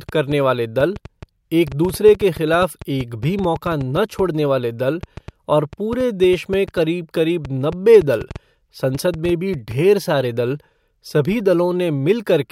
करने वाले दल, एक दूसरे के ख़िलाफ़ एक भी मौका न छोड़ने वाले दल, और पूरे देश में क़रीब क़रीब नब्बे दल, संसद में भी ढेर सारे दल, सभी दलों ने मिल कर